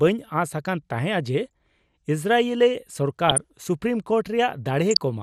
ᱵᱟᱹᱧ ᱟᱸᱥ ᱟᱠᱟᱱ ᱛᱟᱦᱮᱸᱜ ᱡᱮ ᱤᱥᱨᱟᱭᱮᱞᱤ ᱥᱚᱨᱠᱟᱨ ᱥᱩᱯᱨᱤᱢ ᱠᱳᱨᱴ ᱨᱮᱭᱟᱜ ᱫᱟᱲᱮᱭ ᱠᱚᱢᱟ